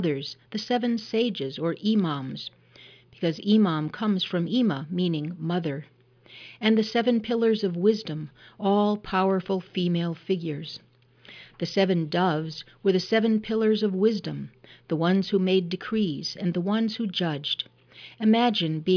mothers, the seven sages or imams, because imam comes from ima, meaning mother, and the seven pillars of wisdom, all powerful female figures. The seven doves were the seven pillars of wisdom, the ones who made decrees and the ones who judged. Imagine